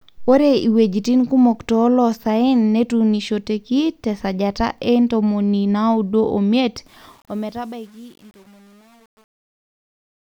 Ore iwuejitin kumok too oloosaen netuunishoteki te sajata e ntomini naudo omiet ometabaiki intomoni naudo o isiet